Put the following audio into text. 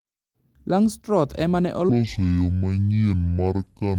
Langstroth ema ne oloso yo manyien mar kano